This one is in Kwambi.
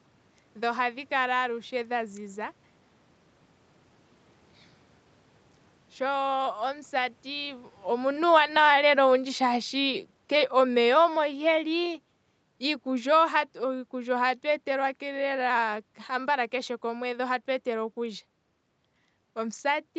dho ohadhi kala lela dhaziza, shoomusati omuna lela uuwanawa owundji shaashi omeya omogeli, iikulya ohatu etelwa lela ambala keshe omwedhi ohatu etelwa okulya, omusati,